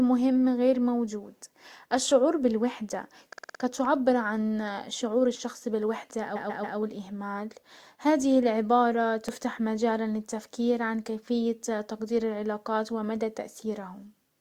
مهم غير موجود، الشعور بالوحدة قد تعبر عن شعور الشخص بالوحدة او الاهمال. هذه العبارة تفتح مجالا للتفكير عن كيفية تقدير العلاقات ومدى تأثيرهم.